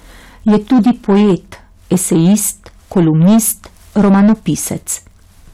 Je tudi poet, esejist, kolumnist, romanopisec.